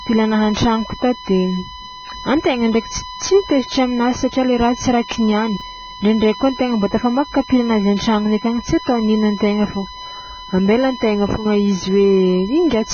kapilanahy an-tranoko tato de an-tegna ndraiky ts- tsy mitezitra aminazy satria le raha tsy raha kiniàny, ndraindraiky koa an-tegna mbô tafamaky kapilanazy an-tragnony akagny tsy ataony ino an-tegna fô ambela an-tegna foagna izy hoe iny ngiahy